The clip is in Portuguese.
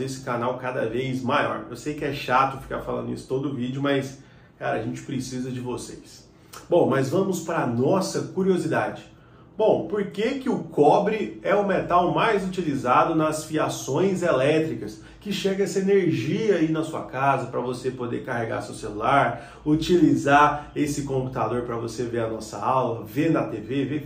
esse canal cada vez maior. Eu sei que é chato ficar falando isso todo vídeo, mas cara, a gente precisa de vocês. Bom, mas vamos para a nossa curiosidade. Bom, por que, que o cobre é o metal mais utilizado nas fiações elétricas? Que chega essa energia aí na sua casa para você poder carregar seu celular, utilizar esse computador para você ver a nossa aula, ver na TV, ver,